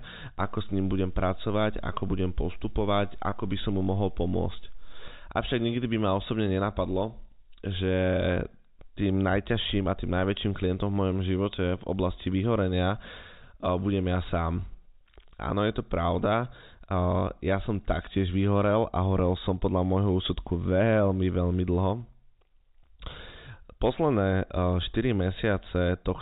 ako s ním budem pracovať, ako budem postupovať, ako by som mu mohol pomôcť. Avšak nikdy by ma osobne nenapadlo, že tým najťažším a tým najväčším klientom v mojom živote v oblasti vyhorenia budem ja sám. Áno, je to pravda. Ja som taktiež vyhorel a horel som podľa môjho úsudku veľmi, veľmi dlho. Posledné 4 mesiace tohto